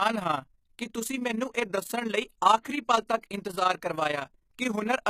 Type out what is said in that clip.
ਹਾਂ ਕਿ ਤੁਸੀਂ ਮੈਨੂੰ ਇਹ ਦੱਸਣ ਲਈ ਆਖ਼ਰੀ ਪਲ ਤੱਕ ਇੰਤਜ਼ਾਰ ਕਰਵਾਇਆ ਕਿ ਹੁਨਰ